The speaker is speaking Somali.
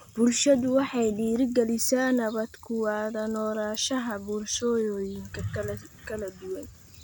Waxbarashadu waxay dhiirigelisaa nabad ku wada noolaanshaha bulshooyinka kala duwan .